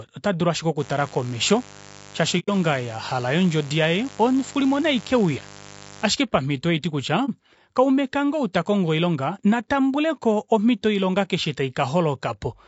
oto dulu ashike okutala komesho shaashi oilonga ei ahala yondjodi yaye fikulimwe onaikeuye ashike pamito ei ohaiti kutya kaume kange ou takongo oilonga natambuleko omito yoilonga keshe taika holokapo